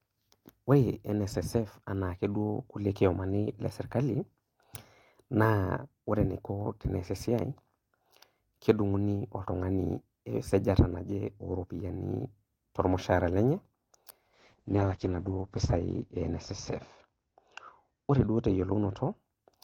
Ore NSSF anake duo kulie kiomani le sirkali, naa ore enaiko tenias esiai, kedunguni oltungani esajata oropiyiani tormushaara lenye nelakie inaduoo ropiyiani e NSSF.Ore duo teyiolounoto